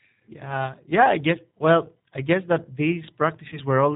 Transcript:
Yeah, yeah. I guess well, I guess that these practices were already